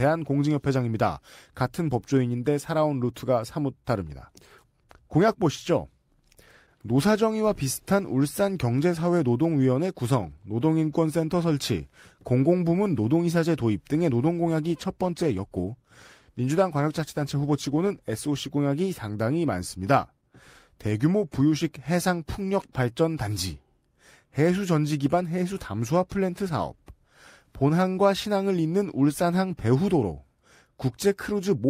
대한공징협회장입니다. 같은 법조인인데 살아온 루트가 사뭇 다릅니다. 공약 보시죠. 노사정의와 비슷한 울산 경제사회노동위원회 구성, 노동인권센터 설치, 공공부문 노동이사제 도입 등의 노동공약이 첫 번째였고, 민주당 광역자치단체 후보치고는 SOC 공약이 상당히 많습니다. 대규모 부유식 해상 풍력 발전 단지, 해수 전지 기반 해수 담수화 플랜트 사업, 본항과 신항을 잇는 울산항 배후도로, 국제 크루즈